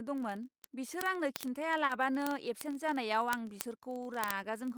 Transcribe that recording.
दंमोन, बिसोर आंनो खिन्थायालाबानो एबसेन्ट जानायाव आं बिसोरखौ रागाजों होग्दावबाय